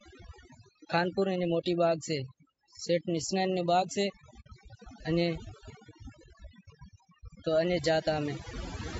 خانپورمیں موٹی باغ سے سیٹھ حسیں نی باغ سے، انی تو انیں زاتا امیں،